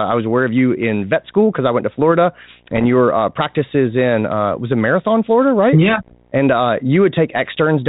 i was aware of you in vet school because i went to florida and your uh, practices in uh, was a marathon florida right yeah and uh, you would take externs